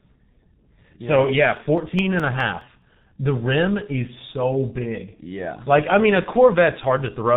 Yeah. So yeah, 14 and a half. The rim is so big. Yeah. Like I mean, a Corvette's hard to